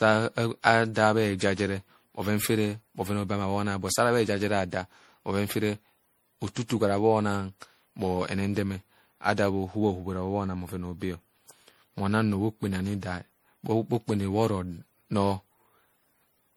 Sa adaa bha eja jere bjoven fere bhoven aobe hama bhong. But sa ara bha eja jere hadaa bhoven fere otutu gwa bho nang henendeme ada bhohobhara bhonang bhoven aobe. Ma onang nro bhokperethat bhoro nong,